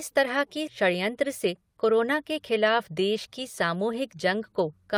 तरह की षड्यंत्र से कोरोना के खिलाफ़ देश की सामूहिक जंग को